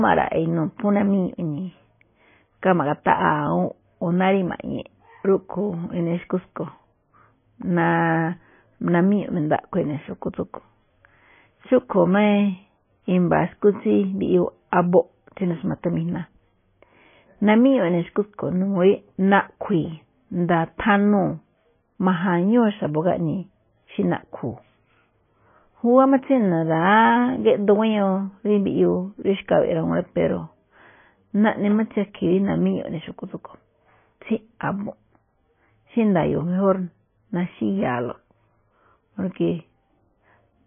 ma̱ra̱ꞌa̱ inuu̱, phú namíñu̱ꞌ ini̱i̱, khá ma̱ga̱taꞌa̱a̱ awúunꞌ, o náá rí ma̱ꞌñiꞌ, rúꞌkhue̱n eꞌne xu̱kú tsúꞌkhue̱n, namíñu̱ꞌ mi̱ndaꞌkho xu̱kú tsúꞌkhue̱n. Xúꞌkhue̱n máꞌ i̱mba̱a̱ xu̱kú tsí mbiꞌyuu a̱bo̱ꞌ tsí nu̱xma̱tha mi̱jna̱, namíñu̱ꞌ ene̱ xu̱kú tsúꞌkhue̱n n uu ri naꞌkhui̱i̱ nda̱a̱ thanuu̱, ma̱ja̱ñuu̱ x̱abo̱ gaꞌnii̱ xí na̱ꞌkhu̱u̱. Júwá máꞌ tsí ra̱geꞌdoo guéño ri xkawe̱ꞌ rawúu̱n rí mbiꞌyuu rí xkawe̱ꞌ rawuu̱n, pero naꞌne máꞌ tsiake̱ rí namíñu̱ꞌ eꞌne xu̱kú tsúꞌkhue̱n tsí a̱bo̱ꞌ, ndayo̱o̱ mejór, na̱xíya̱a̱lo̱ꞌ porke